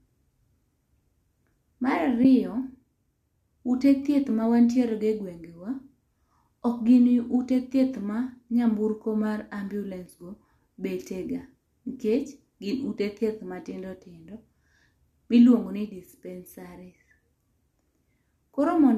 Mar ariyo ute thieth ma wan tiere go e gwengewa ok gin ute thieth ma nyamburko mar ambulance go bete ga ,nikech gin ute thieth matindo tindo mi iluongo ni dispensary. Koro mondo